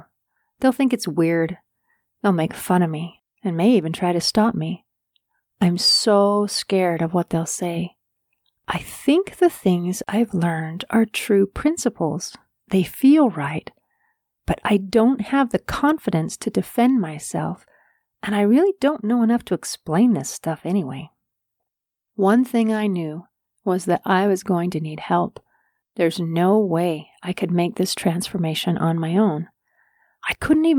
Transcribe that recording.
They'll think it's weird. They'll make fun of me and may even try to stop me. I'm so scared of what they'll say. I think the things I've learned are true principles. They feel right, but I don't have the confidence to defend myself, and I really don't know enough to explain this stuff anyway. One thing I knew was that I was going to need help. There's no way I could make this transformation on my own. I couldn't even